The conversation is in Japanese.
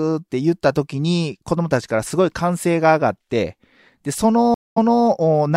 って言った時に子供たちからすごい歓声が上がって、で、その